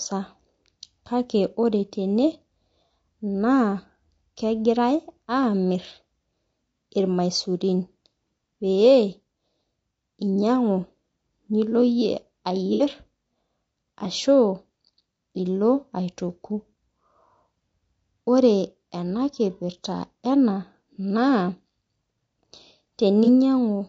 kake ore tene na kegirai amir irmaisurin peinyangu Nilo amir ashu ilo aituku ore enakipirra ena na teninyangu